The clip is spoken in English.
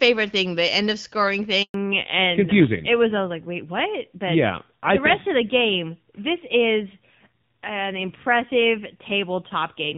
favorite thing, the end of scoring thing, and confusing. It was. I was like, wait, what? But yeah, I the think- rest of the game, this is an impressive tabletop game.